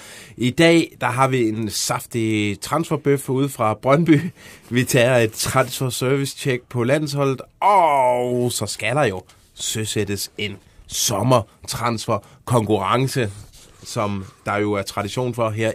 I dag der har vi en saftig transferbøf ude fra Brøndby. Vi tager et transfer service check på landsholdet, og så skal der jo søsættes en sommertransfer konkurrence, som der jo er tradition for her